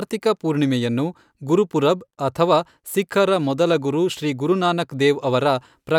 ಕಾರ್ತಿಕ ಪೂರ್ಣಿಮೆಯನ್ನು, ಗುರುಪುರಬ್ ಅಥವಾ ಸಿಖ್ಖರ ಮೊದಲ ಗುರು ಶ್ರೀ ಗುರುನಾನಕ್ ದೇವ್ ಅವರ